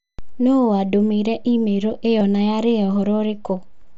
Nũũ wandũmĩire i-mīrū ĩyo na yarĩ ya ũhoro ũrĩkũ?